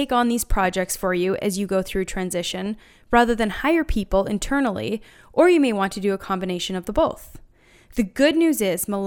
on these projects for you as you go through transition, rather than hire people internally, or you may want to do a combination of the both. The good news is